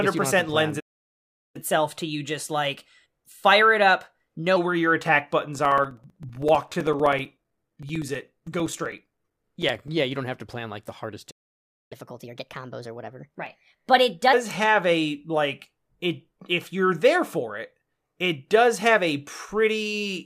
hundred percent lends itself to you just like fire it up, know where your attack buttons are, walk to the right, use it, go straight. Yeah, yeah, you don't have to plan like the hardest difficulty or get combos or whatever. Right but it does have a like it if you're there for it, it does have a pretty